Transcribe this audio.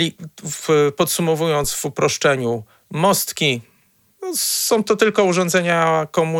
w, podsumowując w uproszczeniu, Mostki no, są to tylko urządzenia